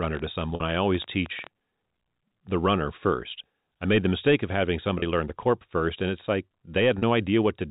to someone, I always teach the runner first. I made the mistake of having somebody learn the corp first, and it's like they had no idea what to